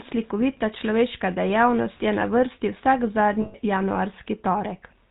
slikovita človeška dejavnost je na vrsti vsak zadnji januarski torek.